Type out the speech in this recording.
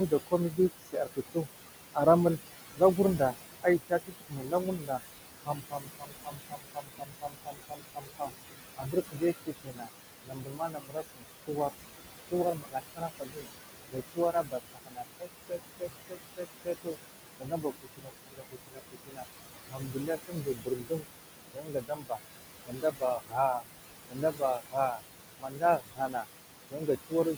dusuya kuso ara mul lagur da ayi cha towotukomai laguricta pam pam pam pam aburi kujai kifina namur ma namur asini ciwar ciwar manage atukana faguyi ga ciwar abasakuna piyal piyat piyal gada aba kucina kucina kuci na madu aluyaso durburdum jan gada aba aba haa mada ahana jan gaciwar